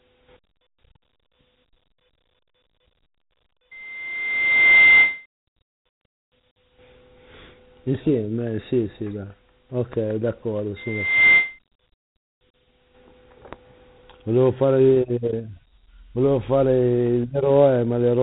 Insieme, eh, sì, sì, dai. Ok, d'accordo, sono d'accordo. Volevo fare, volevo fare l'eroe, ma